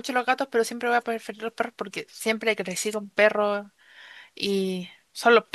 mucho los gatos, pero siempre voy a preferir los perros porque siempre crecí con perros y son los